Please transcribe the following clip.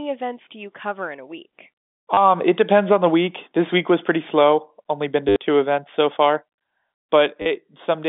events do you cover in a week? Um, it depends on the week. This week was pretty slow. Only been to two events so far. But it some